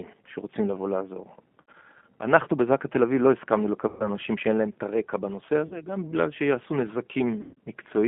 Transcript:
שרוצים לבוא לעזור. אנחנו בזק"א תל אביב לא הסכמנו לקבל אנשים שאין להם את הרקע בנושא הזה, גם בגלל שיעשו נזקים מקצועיים,